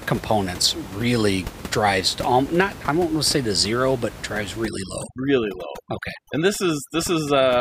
components really drives um, not I won't say to zero, but drives really low. Really low. Okay. And this is this is a, uh,